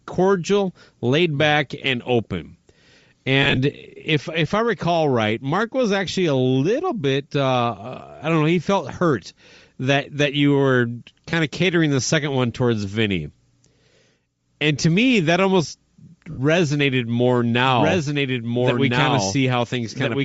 cordial, laid back, and open. And if if I recall right, Mark was actually a little bit. Uh, I don't know. He felt hurt that that you were kind of catering the second one towards Vinnie. And to me, that almost resonated more now that we kind of see how things kind of